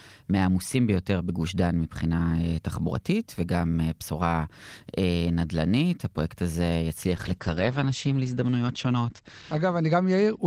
מהעמוסים ביותר בגוש דן מבחינה אה, תחבורתית, וגם בשורה נדל"נית. הפרויקט הזה יצליח לקרב אנשים להזדמנויות שונות. אגב, אני גם יאיר,